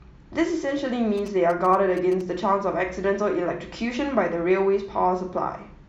this essentially means they are guarded against the chance of accidental electrocution by the railway's power supply